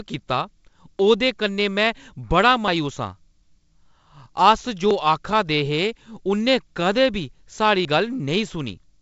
कीता, ओह्दे कन्नै में बड़ी मायूस आं, अस जो आखा दियां हियां उʼन्नै कदें बी साढ़ी गल्ल नेईं सुनी।